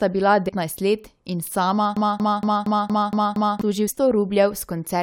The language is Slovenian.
sta bila devetnajst let in sama, zaslužil tristo rubljev s koncerti